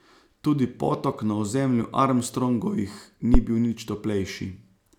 Tudi potok na ozemlju Armstrongovih ni bil nič toplejši.